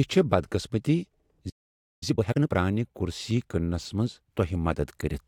چھےٚ بدقسمتی ز بہٕ ہیٚکہ نہٕ پرٛانہ کرسی کٕننس منٛز تۄہہ مدد کٔرتھ۔